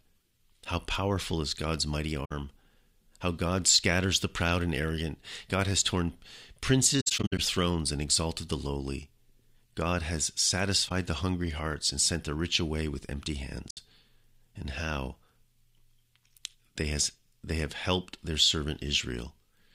how powerful is God's mighty arm! How God scatters the proud and arrogant! God has torn princes from their thrones and exalted the lowly. God has satisfied the hungry hearts and sent the rich away with empty hands. And how they, has, they have helped their servant Israel.